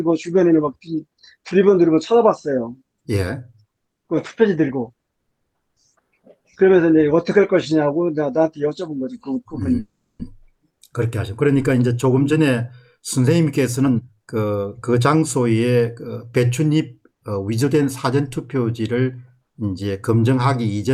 그 주변에는 막 두리번 두리번 쳐다봤어요. 예. 그 투표지 들고. 그러면서 이제 어떻게 할 것이냐고 나, 나한테 여쭤본 거지, 그, 그분이. 음, 그렇게 하죠. 그러니까 이제 조금 전에 선생님께서는 그, 그 장소에 그 배춧잎 어, 위조된 사전투표지를 이제 검증하기